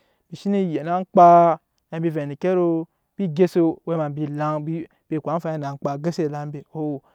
mbi xsenee yɛn aŋmkpa vɛ endeke ro embi gose owɛma mbi elaŋ mbi kpa amfani na aŋmkpa gose eaŋ ba oo